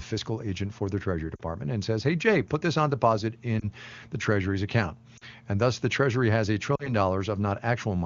fiscal agent for the Treasury Department and says, Hey, Jay, put this on deposit in the Treasury's account. And thus, the Treasury has a trillion dollars of not actual